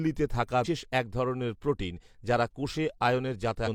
থাকা বিশেষ এক ধরনের প্রোটিন যারা কোষে আয়নের যাতায়াত